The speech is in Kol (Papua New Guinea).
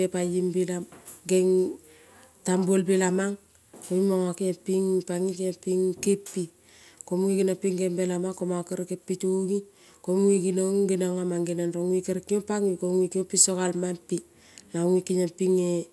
paie bela mang geng tambuol be lemang, kong mongo kengiong ping pangoi kengiong ping kempi. Komunge genion ping ngembe kamang kom mongo kere kempi tongi munge ginng ngeniong amang rong kongonge kere kingong pangoi, kongong kingong pingso galampe nangonge kengiong pinge